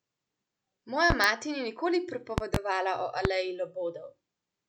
Moja mati ni nikoli pripovedovala o aleji Labodov.